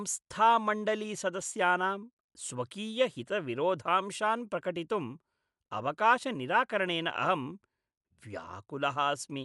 संस्थामण्डलीसदस्यानां स्वकीयहितविरोधांशान् प्रकटितुम् अवकाशनिराकरणेन अहं व्याकुलः अस्मि।